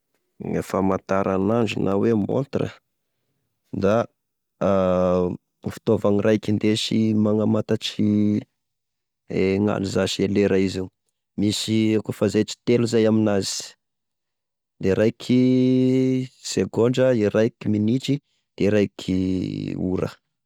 E famataranandro na oe montre: da fitaovany raiky indesy magnamatatry e gn'andro zasy e lera izy io .Misy akô fanzaitry telo zay aminazy da e raiky segondra, e raiky minitry, de raiky ora.